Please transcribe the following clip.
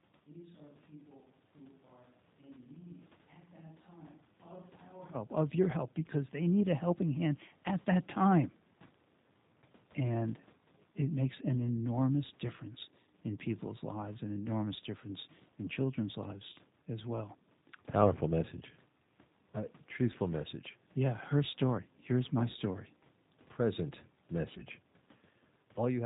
These are people who are in need at that time of our help, of your help, because they need a helping hand at that time. And it makes an enormous difference in people's lives, an enormous difference in children's lives as well. Powerful message. Uh, a truthful message. Yeah, her story. Here's my story. Present message. All you